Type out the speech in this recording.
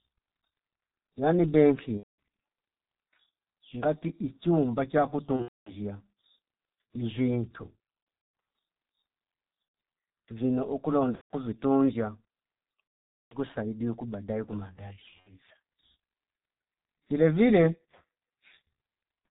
yani benki ngati ichumba chakutunziya ivintu vino ukulonda vituna vikusaidie uku badae kumandali kwenza vilevile